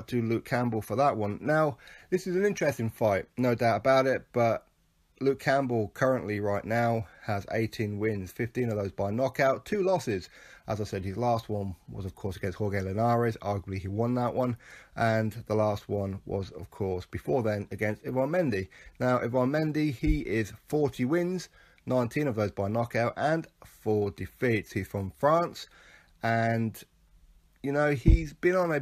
to Luke Campbell for that one. Now, this is an interesting fight, no doubt about it, but Luke Campbell currently right now has 18 wins, 15 of those by knockout, two losses. As I said, his last one was of course against Jorge Linares, arguably he won that one. And the last one was of course before then against Yvan Mendy. Now Yvan Mendy, he is 40 wins, 19 of those by knockout and 4 defeats. He's from France and you know, he's been on a